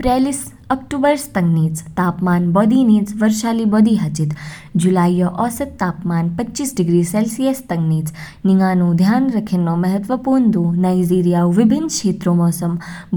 अप्रैल ईस अक्टूबर तंग निच, तापमान बौधि निच। वर्षा ली बौधि हाचिद, जुलाईऔ औसत तापमान पच्चीस डिग्री सेलसियस तंग निच। निंगानु ध्यान रखेन्नौ महत्वपूर्ण दु नाइजीरिया ऊ विभिन्न क्षेत्रों मौसम